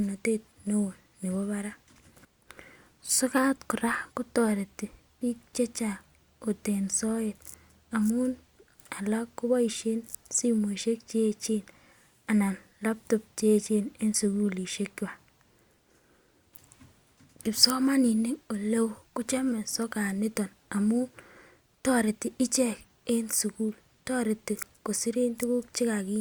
ng'omnotet neo nebo barak. Sokat Koraa kotoreti bik chechang' ot en soet amun alak koboishen simoishek cheyechen ana laptop cheyechen en sukulishek kwak. Kipsomaninik oleo kochome sokat niton amun toreti ichek en sukul toreti kosoren tukuk chekinet